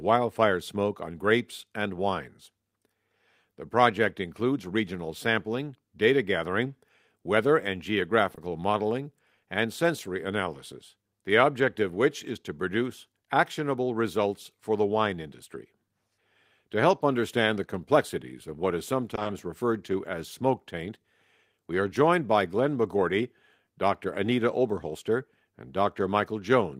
wildfire smoke on grapes and wines. The project includes regional sampling, data gathering, weather and geographical modeling, and sensory analysis, the object of which is to produce actionable results for the wine industry. To help understand the complexities of what is sometimes referred to as smoke taint, we are joined by Glenn McGourty, Dr. Anita Oberholster, and Dr. Michael Jones